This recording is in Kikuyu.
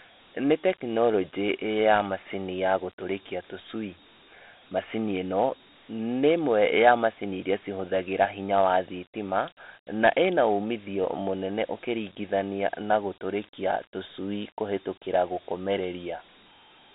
nĩ tekinoronjĩ ya macini ya gũtũrĩkia tũcui. Macini ĩno, nĩ ĩmwe ya macini iria cihũthagĩra hinya wa thitima na ĩna umithio mũnene ũkĩringithania na gũtũrĩkia tũcui kũhĩtũkĩra gũkomereria.